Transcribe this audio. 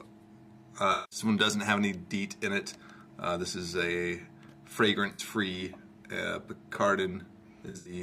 Uh, one doesn't have any DEET in it. Uh, this is a fragrance-free uh, Picardin is the